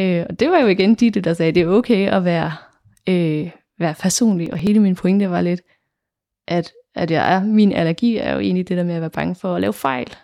Øh, og det var jo igen dit, der sagde, at det er okay at være, øh, være personlig, og hele min pointe var lidt, at at jeg er. Min allergi er jo egentlig det der med at være bange for at lave fejl.